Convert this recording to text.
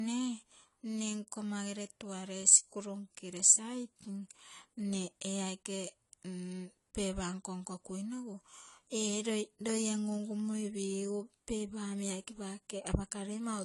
mne, mne nkomma gere tuare sikuru ngkere site, mne ee. Aike paper nkonkokuinogu ee loie ngungumui pigu paper omi aike pake apakarei mau